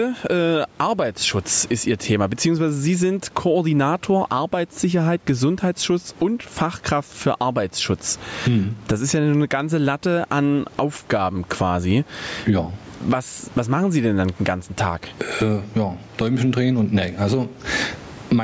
Äh, Arbeitsschutz ist Ihr Thema, beziehungsweise Sie sind Koordinator Arbeitssicherheit, Gesundheitsschutz und Fachkraft für Arbeitsschutz. Hm. Das ist ja eine ganze Latte an Aufgaben quasi. Ja. Was, was machen Sie denn dann den ganzen Tag? Äh, ja, Däumchen drehen und ne, also meine